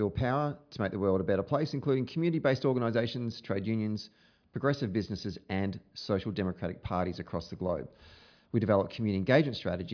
build power to make the world a better place, including community based organisations, trade unions, progressive businesses, and social democratic parties across the globe. We develop community engagement strategies